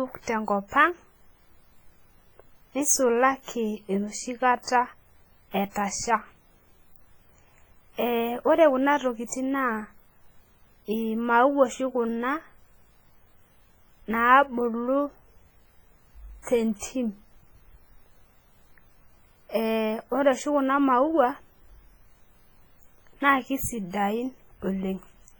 tenkopang nisulaki enoshibkata etasha ore kunatokitin na imaua oshi kebulu tentim ee ore oshi kuna maua na kisidain oleng